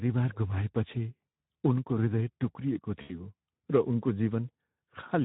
परिवार गुमाएपछि, उनको हृदय टुक्रिएको थियो र उनको जीवन खाली